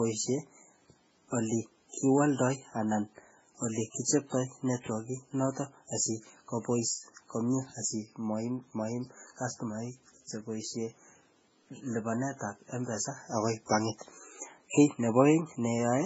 boisiet ole kiwaldoi anan ole kichoptoi network-it notok asikobois komyee, asimaim maim kastoamek cheboisei lipanet ap mpesa akoi pangit. Kiy nebo aeng ne ayae,